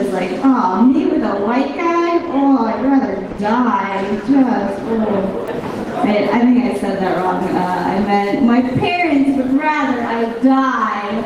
like, oh, me with a white guy? Oh, I'd rather die. Just, oh. I think I said that wrong. Uh, I meant my parents would rather I die.